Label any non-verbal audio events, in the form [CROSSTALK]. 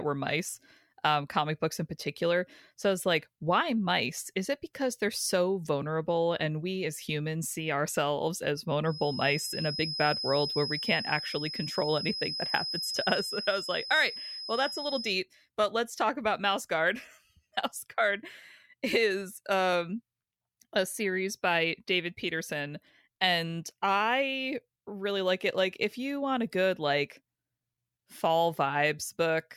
were mice um, comic books in particular. So I was like, why mice? Is it because they're so vulnerable and we as humans see ourselves as vulnerable mice in a big bad world where we can't actually control anything that [LAUGHS] happens to us? And I was like, all right, well, that's a little deep, but let's talk about Mouse Guard. [LAUGHS] Mouse Guard is um, a series by David Petersen. And I really like it. Like, if you want a good, like, fall vibes book